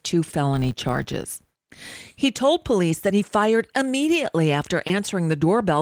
two felony charges. He told police that he fired immediately after answering the doorbell